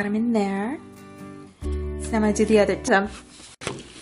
him in there. Now I'm going to do the other them.